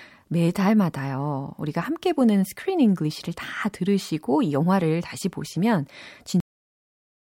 매달마다요. 우리가 함께 보는 스크린 잉글리시를 다 들으시고 이 영화를 다시 보시면 진짜